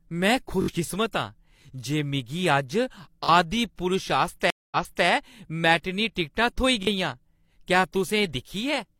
में खुशकिस्मत आं जे मिगी अज्ज "आदिपुरुष" आस्तै मैटिनी टिकटां थ्होई गेइयां। क्या तुसें एह् दिक्खी ऐ?